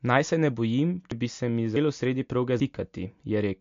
Naj se ne bojim, če bi se mi začelo sredi proge zatikati, je